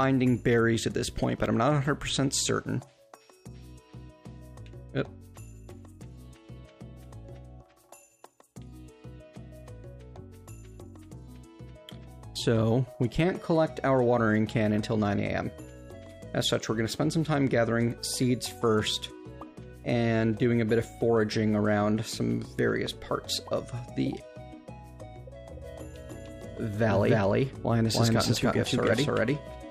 finding berries at this point, but I'm not 100% certain. So, we can't collect our watering can until 9 a.m. As such, we're going to spend some time gathering seeds first and doing a bit of foraging around some various parts of the valley. Linus has gotten two gifts already.